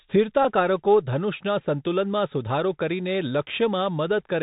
સ્થિરતાકારકો ધનુષના સંતુલનમાં સુધારો કરીને લક્ષ્યમાં મદદ